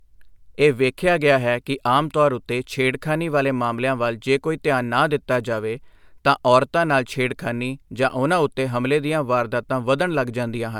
ਇਹ ਵੇਖਿਆ ਗਿਆ ਹੈ ਕਿ ਆਮ ਤੌਰ ਉੱਤੇ ਛੇੜਖਾਨੀ ਵਾਲੇ ਮਾਮਲਿਆਂ ਵੱਲ ਜੇ ਕੋਈ ਧਿਆਨ ਨਾ ਦਿੱਤਾ ਜਾਵੇ, ਤਾਂ ਔਰਤਾਂ ਨਾਲ ਛੇੜਖਾਨੀ ਜਾਂ ਉਨ੍ਹਾਂ ਉੱਤੇ ਹਮਲੇ ਦੀਆਂ ਵਾਰਦਾਤਾਂ ਵਧਣ ਲੱਗ ਜਾਂਦੀਆਂ